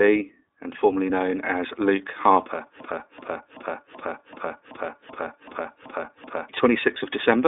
Lee, and formerly known as Luke Harper. 26th of December